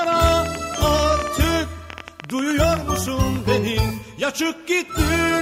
bana artık Duyuyor musun beni ya çık git